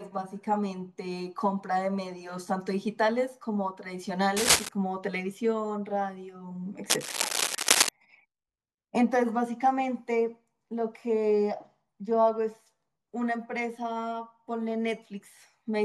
es básicamente compra de medios tanto digitales como tradicionales, que es como televisión, radio, etcétera. Entonces, básicamente lo que yo hago es una empresa, ponle Netflix, me